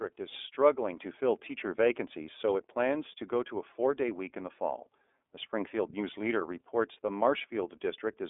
is struggling to fill teacher vacancies, so it plans to go to a four day week in the fall. The Springfield News Leader reports the Marshfield district is